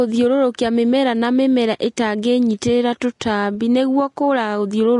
gũthiũrũrũkia mĩmera na mĩmera ĩtangĩnyitĩrĩra tũtambi nĩguo kũraga gũthiũrũrũka